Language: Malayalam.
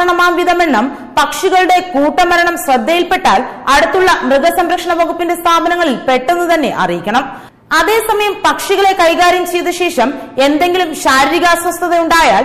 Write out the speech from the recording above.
വിധമെണ്ണം പക്ഷികളുടെ കൂട്ടമരണം ശ്രദ്ധയിൽപ്പെട്ടാൽ അടുത്തുള്ള മൃഗസംരക്ഷണ വകുപ്പിന്റെ സ്ഥാപനങ്ങളിൽ പെട്ടെന്ന് തന്നെ അറിയിക്കണം അതേസമയം പക്ഷികളെ കൈകാര്യം ചെയ്ത ശേഷം എന്തെങ്കിലും ശാരീരിക അസ്വസ്ഥത ഉണ്ടായാൽ